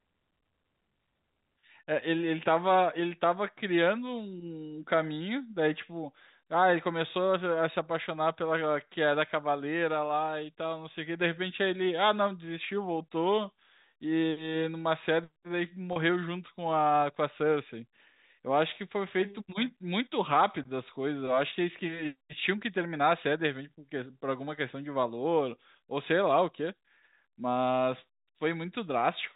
é, ele, ele tava, ele tava criando um caminho, daí, tipo, ah, ele começou a, se a se apaixonar pela que era cavaleira lá e tal, não sei o que, de repente aí ele, ah, não, desistiu, voltou, e, numa série, daí morreu junto com a, com a Cersei. Eu acho que foi feito muito, muito rápido as coisas. Eu acho que eles, que eles tinham que terminar a série, de repente, por, que- por alguma questão de valor, ou sei lá o quê. Mas foi muito drástico.